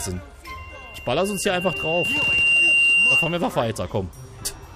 Ich baller uns hier einfach drauf. Dann fahren wir einfach weiter, komm.